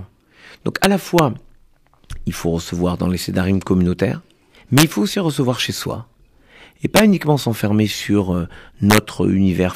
Donc à la fois, il faut recevoir dans les sédarimes communautaires, mais il faut aussi recevoir chez soi, et pas uniquement s'enfermer sur euh, notre univers